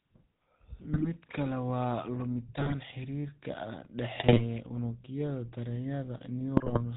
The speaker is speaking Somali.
Mid kale waa luminta xiriirka ka dhexeeya unugyada dareemayaasha (neurons)